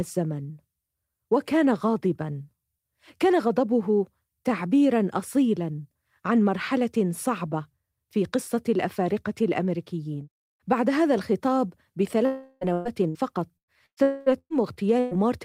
الزمن وكان غاضبا كان غضبه تعبيرا أصيلا عن مرحلة صعبة في قصة الأفارقة الأمريكيين بعد هذا الخطاب بثلاث سنوات فقط سوف يتم اغتيال مارتن